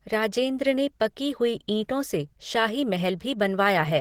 राजेंद्र ने पकी हुई ईंटों से शाही महल भी बनवाया है।